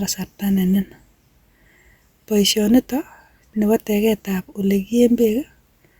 kasarta neniin. Boishonitok, niboo tegetab olekiyeen beek